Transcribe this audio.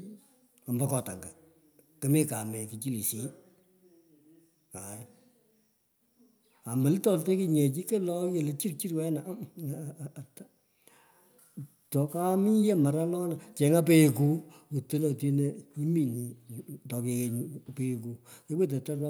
ombo kot anga. Kumi kamee kuchulishiyi, aai molutolutoi nye chi iko io chirr chirr wenu, ummh, aaha ata. Tukaaminyi ye moral ana, cheng’a pegheku wi tino otino tokeyenoi nyu pegheku, kukwitita pat